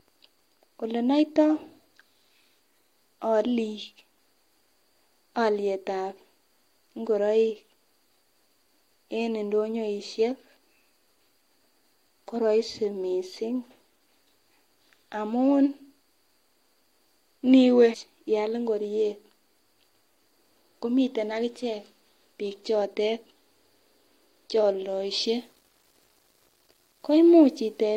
Olenoitoi olik oliet ap ngoroik en ndonyoishek ko raisi mising amun niwe ial ngoriet komiten akichek biik chotet cheoldoishe koimuch iteben